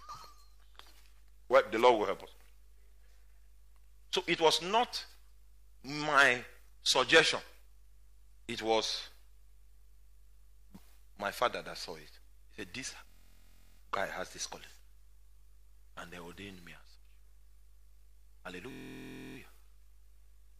well, the Lord will help us. So it was not my suggestion. It was my father that saw it. He said, This guy has this calling. And they ordained me as such. Hallelujah.